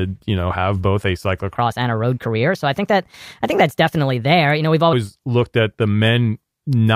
could you know have both a cyclocross and a road career so i think that i think that's definitely there you know we've always looked at the men not